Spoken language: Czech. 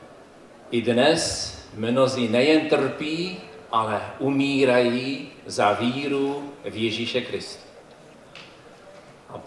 I dnes mnozí nejen trpí, ale umírají za víru v Ježíše Krista. A